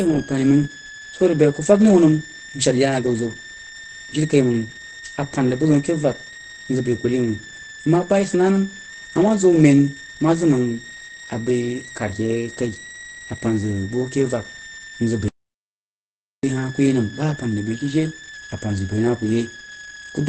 wuh so arig bai ku fəg nai wuh nəm nshad ya na zau-zau jira kaiməng a pan zək bəg ziu keh vagha nzəg bai ku ri məng a ma bai sid na wo a ma zau mein ma zim-məng a bai kari keh kai a pan zəg bu ke vagha nzəg bai bai lah ku yi nəm bah pan zəg bai sid she a zəg bai na ku yai ku